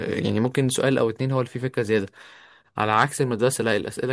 آه، يعني ممكن سؤال او اتنين هو اللي فيه فكره زياده على عكس المدرسه لا الاسئله